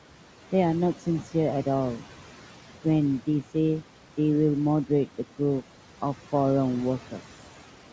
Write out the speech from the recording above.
they are not sincere at all when they say they will moderate the growth of foreign workers